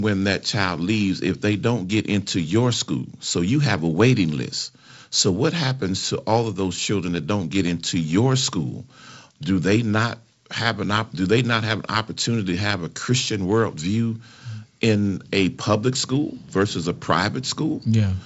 when that child leaves, if they don't get into your school, so you have a waiting list. So what happens to all of those children that don't get into your school? Do they not have an op- do they not have an opportunity to have a Christian worldview in a public school versus a private school? Yeah.